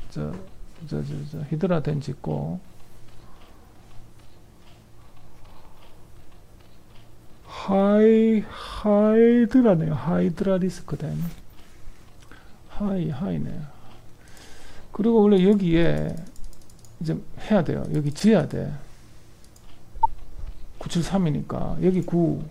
저, 저, 저, 저 히드라덴 짓고 하이 하이드라네요. 하이드라 리스크다 하이 하이네요. 그리고 원래 여기에 이제 해야 돼요. 여기 지어야 돼. 973이니까 여기 9,